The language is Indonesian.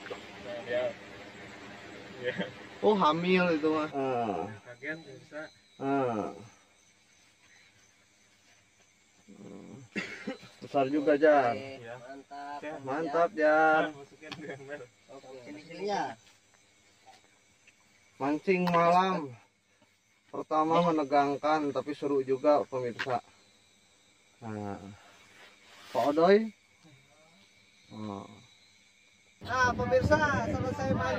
dia ya. ya. oh hamil itu mah uh. Ya, kaget nggak bisa uh. besar juga jar mantap ya, mantap jar ah, masukin gambar oke ya mancing malam pertama ya. menegangkan tapi seru juga pemirsa nah. Pak Odoy iya. oh. Nah, pemirsa, selesai